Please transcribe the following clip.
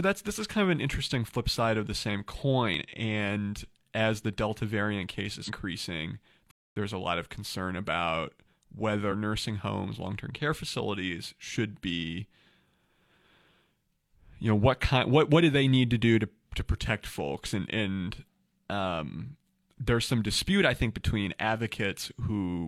that's this is kind of an interesting flip side of the same coin and as the delta variant cases increasing, there's a lot of concern about whether nursing homes, long-term care facilities should be you know what kind what what do they need to do to to protect folks and and um, there's some dispute I think between advocates who